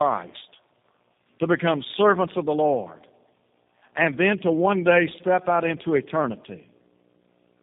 Christ, to become servants of the Lord, and then to one day step out into eternity